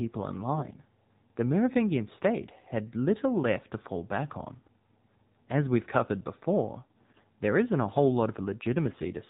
people in line, the Merovingian state had little left to fall back on. As we've covered before, there isn't a whole lot of legitimacy to